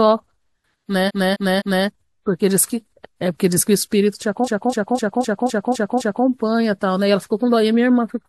dó, né? Porque diz que é porque diz que o espírito te acompanha e tal, né? E ela ficou com dó. E a minha irmã